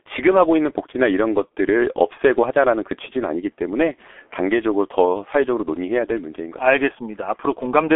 지금 하고 있는 복지나 이런 것들을 없애고 하자라는 그 취지는 아니기 때문에 단계적으로 더 사회적으로 논의해야 될 문제인 것 같습니다. 알겠습니다. 앞으로 공감대를